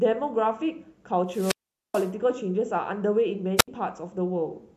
demographic cultural political changes are underway in many parts of the world